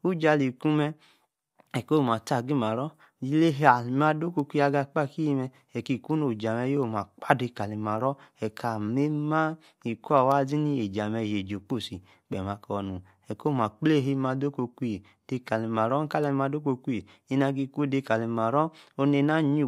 ujro ali-kumce eji komaa tee agi-marro, usuo ali-mao-ada-okwo-kwi asa-the ogi-meeegee-ko-maa kpa-kalimano, yeji okpsi-akor nomu, kpichaa-maa-ada okwo- kwi-kalimano-kal maa-ada okwo kwi naa-agi kwo kalimarro, naa